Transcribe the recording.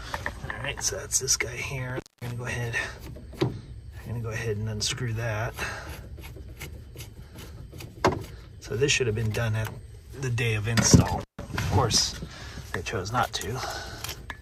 All right, so that's this guy here. to go ahead. I'm going to go ahead and unscrew that. So this should have been done at the day of install. Of course, I chose not to.